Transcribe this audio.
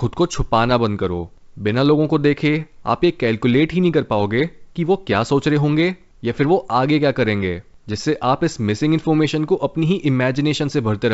खुद को छुपाना बंद करो बिना लोगों को देखे आप ये कैलकुलेट ही नहीं कर पाओगे कि वो क्या सोच रहे होंगे या फिर वो आगे क्या करेंगे जिससे आप इस मिसिंग इन्फॉर्मेशन को अपनी ही इमेजिनेशन से भरते